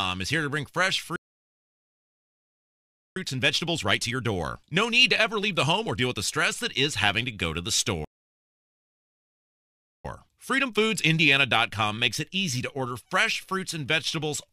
is here to bring fresh fruits and vegetables right to your door. No need to ever leave the home or deal with the stress that is having to go to the store. FreedomFoodsIndiana.com makes it easy to order fresh fruits and vegetables